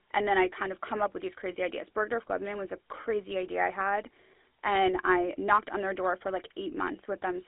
and then i kind of come up with these crazy ideas bergdorf goodman was a crazy idea i had and I knocked on their door for like eight months with them